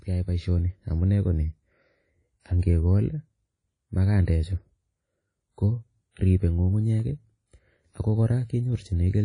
keyai boisioni amune ko ni, angekol magandechu ko ripei ngungunyek ako kora kenyorchin